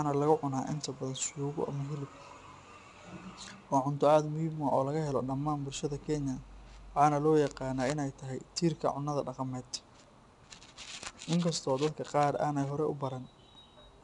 lagu cunaa inta badan suugo ama hilib. Waa cunto aad u muhiim ah oo laga helo dhamaan bulshada Kenya, waxaana loo yaqaanaa inay tahay tiirka cunnada dhaqameed. Inkastoo dadka qaar aanay horey u baran,